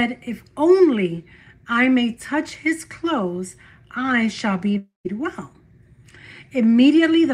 if only I may touch his clothes, I shall be well. Immediately the